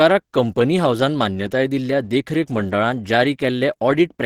company हावसान मान्यताय दिल्ल्या देखरेख मंडळान जारी केल्लें ऑडिट